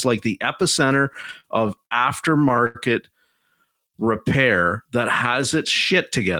like the epicenter of aftermarket repair that has its shit together